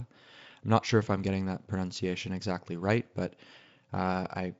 I'm not sure if I'm getting that pronunciation exactly right, but uh, I